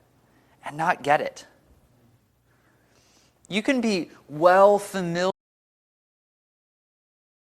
and not get it. You can be well familiar people